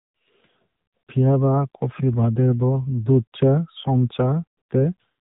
Phiaba coffee baade bo dudh cha som cha tei